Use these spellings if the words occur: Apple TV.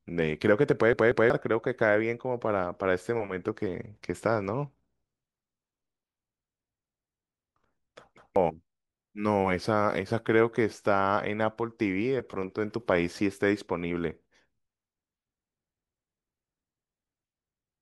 Eh, creo que te puede gustar, creo que cae bien como para, para este momento que, que estás, ¿no? No, no, esa, esa creo que está en Apple TV, de pronto en tu país sí esté disponible.